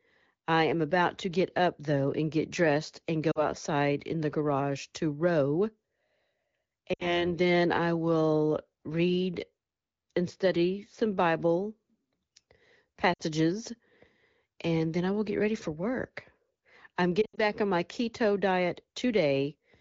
I am about to get up though and get dressed and go outside in the garage to row. And then I will read and study some Bible passages, and then I will get ready for work. I'm getting back on my keto diet today,